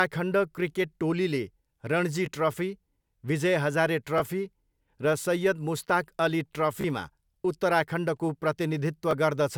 Uttarakhand cricket टोलीले Ranji trophy, Vijay Hazare trophy र सैयद मुस्ताक अली ट्रफीमा उत्तराखण्डको प्रतिनिधित्व गर्दछ।